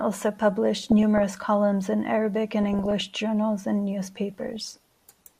also published numerous columns in Arabic and English journals and newspapers.